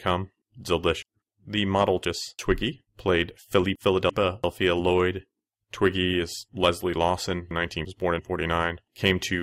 Come. Delicious. The model Twiggy played Philippa Philadelphia Lloyd Twiggy is Lesley Lawson, was born in 1949, came to